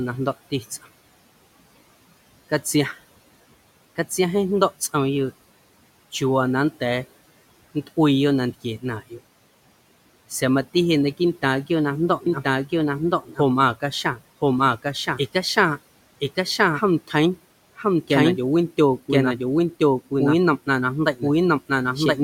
na jndo̱ꞌti tsꞌom catsiaⁿ, catsiaⁿ jeeⁿ jndo̱ꞌ tsꞌomyoꞌ chiuuwaa na nnda̱a̱ nntꞌuiiyoꞌ nantquie ꞌnaaⁿꞌyoꞌ sa̱a̱ mati jeꞌ naquiiꞌntaaⁿ quiooꞌ na jndo̱ꞌ nꞌom joꞌ mꞌaaⁿ caxjaaⁿꞌ ee caxjaaⁿꞌ jom ntyjeeⁿ quia na nndyowindyooꞌ cwii nnom ꞌnaⁿ na jndeiꞌnaꞌ xeⁿꞌñeeⁿ